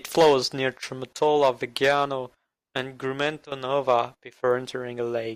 flows near Tramutola, Viggiano, and Grumento Nova before entering a lake.